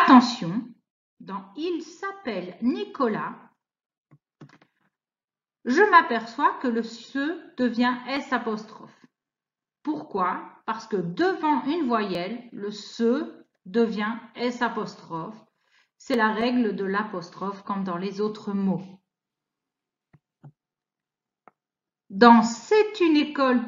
Attention, dans Il s'appelle Nicolas, je m'aperçois que le se devient S apostrophe. Pourquoi Parce que devant une voyelle, le se devient S apostrophe c'est la règle de l'apostrophe comme dans les autres mots. Dans C'est une école